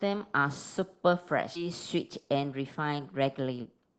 are superb fresh juicy sweet and refined regularly